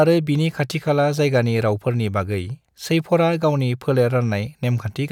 आरो बिनि खाथिखाला जायगानि रावफोरनि बागै शैफरआ गावनि फोलेर राननाय नेमखान्थि